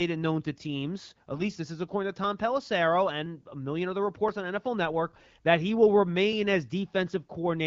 made it known to teams, at least this is according to Tom Pelissero and a million other reports on NFL Network, that he will remain as defensive coordinator